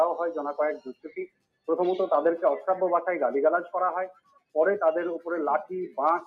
হয় জনাকয়েক দুষ্কৃতি প্রথমত তাদেরকে অশ্রাব্য বাসায় গালিগালাজ করা হয় পরে তাদের উপরে লাঠি বাঁশ